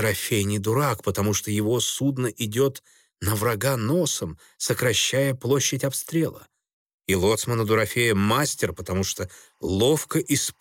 Дорофей не дурак, потому что его судно идет на врага носом, сокращая площадь обстрела. И лоцмана Дорофея мастер, потому что ловко